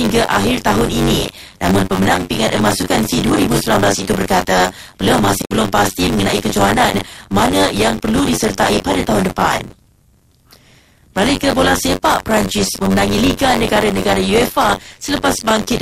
akhir tahun ini. Namun pemenang pingat emas Sukan C 2019 itu berkata beliau masih belum pasti mengenai kejohanan mana yang perlu disertai pada tahun depan. Beralih ke bola sepak, Perancis memenangi Liga Negara-Negara UEFA selepas bangkit